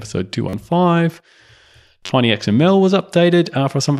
episode 215. TinyXML was updated uh, for some of